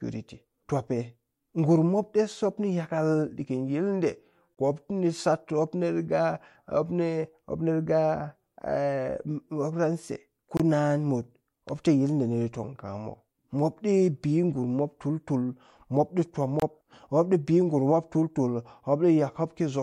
insecurity tuwape nguum mop ɗes mop ni yakal ɗikɨn yilɗe kumop ni sat tɨ mop ni riga mop ni riga mop ranse ku naan mut mop tɨ yilɗe ni tongkɨkam muw, mop ɗii ɓi ngurum mop tul tul mop ɗi tuwa mop, mop ɗi ɓi ngurum mop tul tul mop yak mop ɗi k sook